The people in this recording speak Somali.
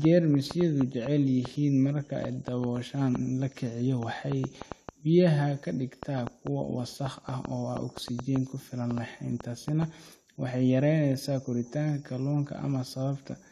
jeermisyadu jecel yihiin. Marka dhoobadaasi la kiciyo, waxay biyaha ka dhigtaa kuwo wasakh ah oo aan oksijiin ku filan lahayn, taasina waxay yareysaa koritaanka kalluunka ama sababtaa